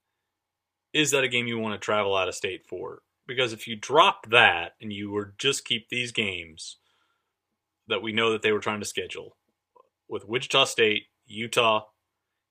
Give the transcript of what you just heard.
to? Is that a game you want to travel out of state for? Because if you dropped that and you were just keep these games that we know that they were trying to schedule, with Wichita State, Utah,